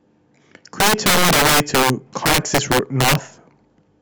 could you tell me the way to Connexis Road North